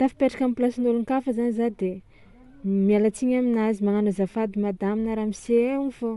tafapetraka am'plasin'ôlon-kafa zany de miala tsiny aminazy magnano azafady madamo na ramose ai o fô